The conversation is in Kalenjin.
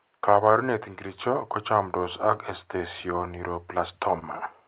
Kaabarunet ing'ircho ko chomndos ak esthesioneuroblastoma?